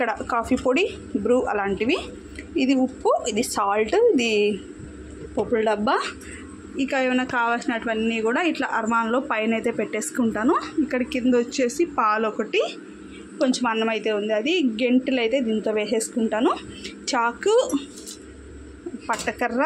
coffee పొడి Bru అలాంటివి ఇది ఉప్పు ఇది సాల్ట్ ఇది పప్పుల డబ్బా ఇక ఏమైనా కావాల్సినటువన్నీ కూడా ఇట్లా అర్మాన్లో పైన అయితే పెట్టేసుకుంటాను ఇక్కడ కింద వచ్చేసి పాలు ఒకటి కొంచెం అన్నం అయితే ఉంది అది గెంటులు అయితే దీంతో వేసేసుకుంటాను చాకు పట్టకర్ర